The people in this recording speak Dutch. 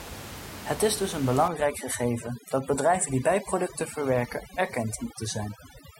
Het is dus een belangrijk gegeven dat bedrijven die bijproducten verwerken erkend moeten zijn.